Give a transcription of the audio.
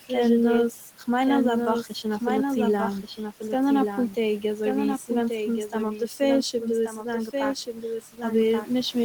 פרידשעדער קען עס... איך מיין אז א וואך איז שוין אפילו צו לאנג, ס'קען זיין אפאהר טעג, אזוי ווי ס'ווענדט זיך מן הסתם אויף די פיש און וויזוי ס'איז איינגעפאקט אבער נישט מער